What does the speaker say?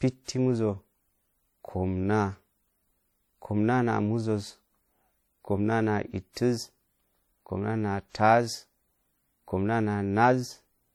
piti muzo kōmna komnana muzoz komna nā ihəz, komna nā təz komna na ihaz,